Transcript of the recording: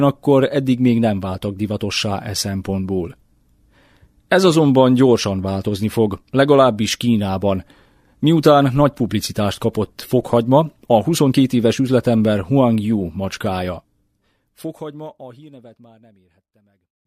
ugyanakkor eddig még nem váltak divatossá e szempontból. Ez azonban gyorsan változni fog, legalábbis Kínában, miután nagy publicitást kapott fokhagyma, a 22 éves üzletember Huang Yu macskája. Fokhagyma a hírnevet már nem érhette meg,